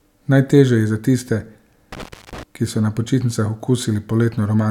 Najtežje je za tiste, ki so na počitnicah okusili poletno